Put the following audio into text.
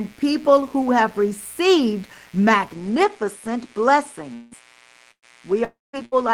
and people who have received magnificent blessings. We people like